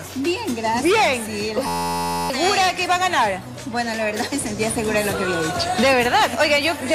Bien, gracias. Bien. ¿Usted segura de que iba a ganar? Bueno, la verdad me sentía segura de lo que había dicho. De verdad. Oiga, yo,